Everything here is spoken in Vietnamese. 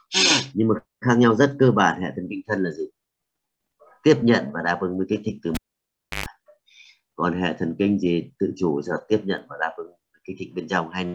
nhưng mà khác nhau rất cơ bản hệ thần kinh thân là gì tiếp nhận và đáp ứng với kích thích từ còn hệ thần kinh gì tự chủ sẽ tiếp nhận và đáp ứng kích thích bên trong hay